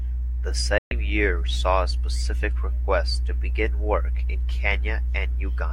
The same year saw a specific request to begin work in Kenya and Uganda.